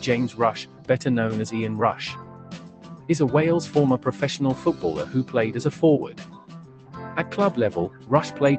James Rush, better known as Ian Rush, is a Wales former professional footballer who played as a forward. At club level, Rush played